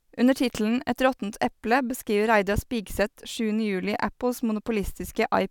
Under tittelen "Et råttent eple" beskriver Reidar Spigseth 7. juli Apples monopolistiske